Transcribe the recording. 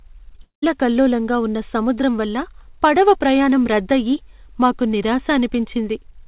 అల్లకల్లోలంగా ఉన్న సముద్రం వల్ల పడవ ప్రయాణం రద్దయి, మాకు నిరాశ అనిపించింది.